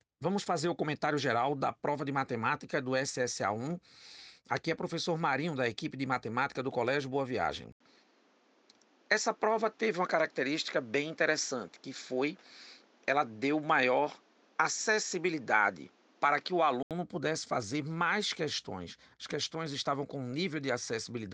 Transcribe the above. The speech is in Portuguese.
Vamos fazer o comentário geral da prova de matemática do SSA1. Aqui é professor Marinho, da equipe de matemática do Colégio Boa Viagem. Essa prova teve uma característica bem interessante, que foi ela deu maior acessibilidade para que o aluno pudesse fazer mais questões. As questões estavam com um nível de acessibilidade